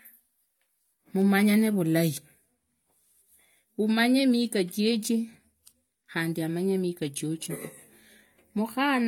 mumonyane vulai. amanye miga jeje khandi amandi miga jojo. mukhana